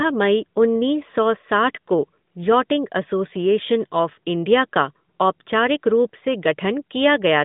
मई उन्नीस सौ साठ को यॉटिंग एसोसिएशन ऑफ़ इंडिया का औपचारिक रूप से गठन किया गया